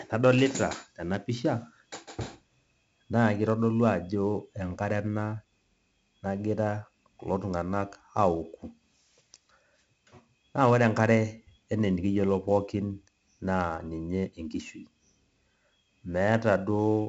enadolita tenapisha, naa kitodolu ajo enkare ena nagira kulo tung'anak aoku. Na ore enkare, enaa enikiyiolo pookin, naa ninye enkishui. Meeta duo